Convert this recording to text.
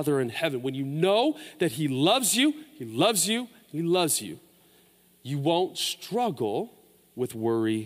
in heaven, when you know that He loves you, He loves you, He loves you, you won't struggle with worry